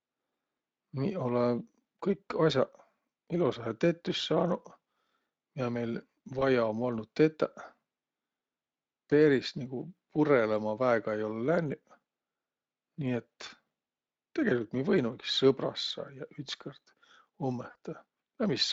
Mi olõ kõik as'aq ilosahe tettüs saanuq, miä meil vaia um olnuq tetäq. Peris nigu purõlõma väega ei olõq lännüq. Nii et tegeligult mi võinuki sõbras saiaq ütskõrd ummõhtõ. Läämiq